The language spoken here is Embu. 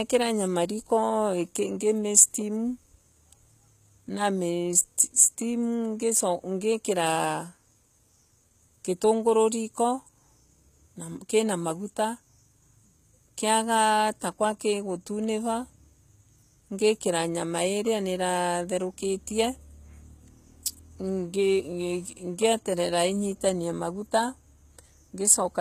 nekira nyama riko ngisteam. Namisteamu ngikira gitunguru riko. kiaga tako gikutuniva ngikira nyama iria niatherukitie. ngieterera inyitanie ngikira nyama iria niatherukite. ngieterera inyitanie maguta ngicoka